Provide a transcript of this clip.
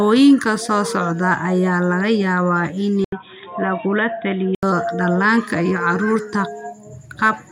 Daawooyinka soo socda ayaa laga yaabaa in lagula taliyo dhallaanka iyo carruurta qaba